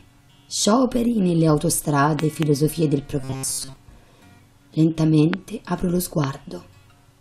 scioperi nelle autostrade, filosofie del progresso Lentamente apro lo sguardo